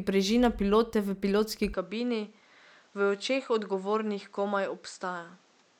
preži na pilote v pilotski kabini, v očeh odgovornih komaj obstaja.